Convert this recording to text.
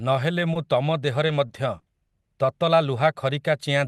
ନ ହେଲେ ମୁଁ ତମ ଦେହରେ ମଧ୍ୟ, ତତଲା ଲୁହା ଖରିକା ଚିଆଁ